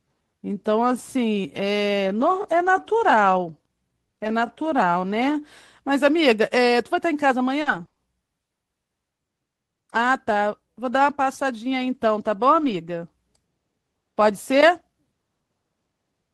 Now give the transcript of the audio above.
Então, assim, é, nor- é natural. É natural, né? Mas, amiga, é, tu vai estar em casa amanhã? Ah, tá. Vou dar uma passadinha aí então, tá bom, amiga? Pode ser?